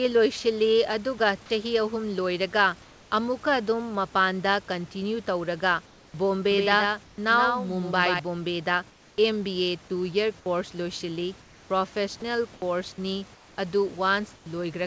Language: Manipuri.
ꯂꯣꯏꯁꯤꯜꯂꯤ ꯑꯗꯨꯒ ꯆꯍꯤ ꯑꯍꯨꯝ ꯂꯣꯏꯔꯒ ꯑꯃꯨꯛꯀ ꯑꯗꯨꯝ ꯃꯄꯥꯟꯗ ꯀꯟꯇꯤꯅ꯭ꯌꯨ ꯇꯧꯔꯒ ꯕꯣꯝꯕꯦꯗ ꯅꯥꯎ ꯃꯨꯝꯕꯥꯢ ꯕꯣꯝꯕꯦꯗ ꯑꯦꯝ ꯕꯤ ꯑꯦ ꯇꯨ ꯌꯔ ꯀꯣꯔꯁ ꯂꯣꯏꯁꯤꯜꯂꯤ, ꯄ꯭ꯔꯣꯐꯦꯁꯅꯦꯜ ꯀꯣꯔꯁꯅꯤ ꯑꯗꯨ ꯋꯥꯟꯁ